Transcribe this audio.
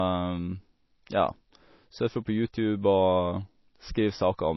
ja, surfer på YouTube og skriver saker om